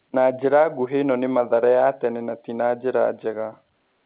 Na njĩra ngũhĩ ĩno nĩ Mathare ya tene na ti na njĩra njega.